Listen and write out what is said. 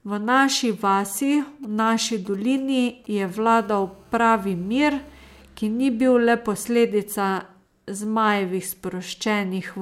V naši vasi, v naši dolini je vladal pravi mir, ki ni bil le posledica Zmajevih sproščenih